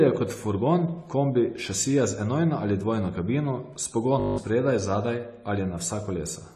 je kot furgon, kombi, šasija z enojno ali dvojno kabino, s pogonom spredaj, zadaj ali na vsa kolesa.